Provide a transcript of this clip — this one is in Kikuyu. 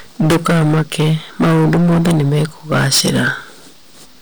Ndũkamake, maũndũ mothe nĩ mekũgaacĩra.